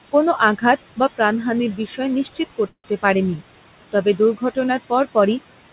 কোন আঘাত বা প্রাণহানির বিষয় নিশ্চিত করতে পারেনি, তবে দুর্ঘটনার পরপরই